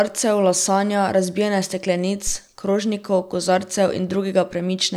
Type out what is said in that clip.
udarcev, lasanja, razbijanja steklenic, krožnikov, kozarcev in drugega premičnega